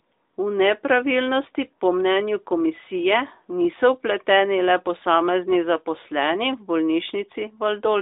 V nepravilnosti, po mnenju komisije, niso vpleteni le posamezni zaposleni v bolnišnici Valdoltra.